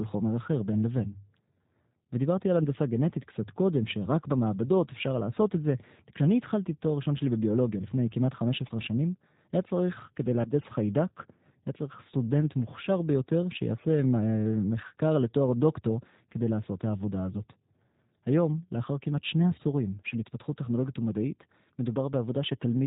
חומר אחר בין לבין. ודיברתי על הנדסה גנטית קצת קודם, שרק במעבדות אפשר לעשות את זה. כשאני התחלתי את התואר הראשון שלי בביולוגיה לפני כמעט 15 שנים, היה צריך, כדי להנדס חיידק, היה צריך סטודנט מוכשר ביותר שיעשה אה, מחקר לתואר דוקטור כדי לעשות את העבודה הזאת. היום, לאחר כמעט שני עשורים של התפתחות טכנולוגית ומדעית, מדובר בעבודה שתלמיד